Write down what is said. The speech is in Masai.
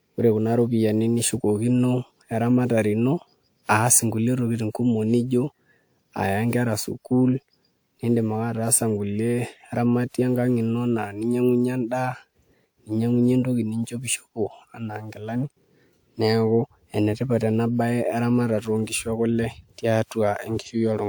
ore kuna ropiyiani neshukokino eramatare ino aas nkulie tokitin kumok nijio aya kera sukuul niidim ake ataasa nkulie ramatie enkang' ino enaa eninyiang'unyie endaa ninyiang'unyie entoki nishopishopo enaa nkilani neeku enetipat ena baye eramatata oonkishu ekule tiatua enkishui